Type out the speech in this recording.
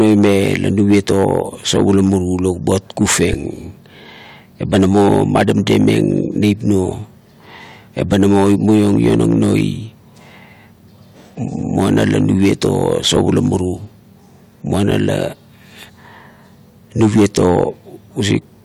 noime la nuviet o sop ula muru la buat kufkufmeng eba namo mademdem ieng neip nuo, eba namo muiong nonag noi, muana la nuviet o sop ula muru, muana la nuviet o usik